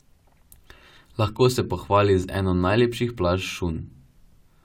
Lahko se pohvali z eno najlepših plaž Šunj.